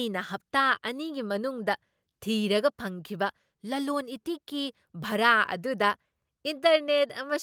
ꯑꯩꯅ ꯍꯞꯇ ꯑꯅꯤꯒꯤ ꯃꯅꯨꯡꯗ ꯊꯤꯔꯒ ꯐꯪꯈꯤꯕ ꯂꯂꯣꯟ ꯏꯇꯤꯛꯀꯤ ꯚꯥꯔꯥ ꯑꯗꯨꯗ ꯏꯟꯇꯔꯅꯦꯠ